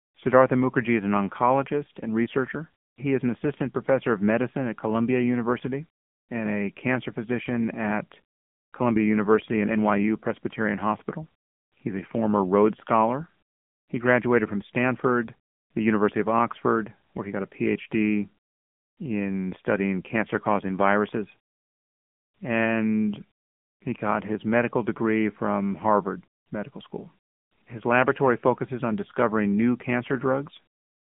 Siddhartha Mukherjee is an oncologist and researcher. He is an assistant professor of medicine at Columbia University and a cancer physician at Columbia University and NYU Presbyterian Hospital. He's a former Rhodes Scholar. He graduated from Stanford, the University of Oxford, where he got a PhD in studying cancer causing viruses. And he got his medical degree from Harvard Medical School. His laboratory focuses on discovering new cancer drugs.